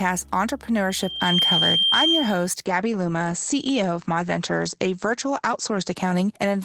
Entrepreneurship Uncovered. I'm your host, Gabby Luma, CEO of Mod Ventures, a virtual outsourced accounting and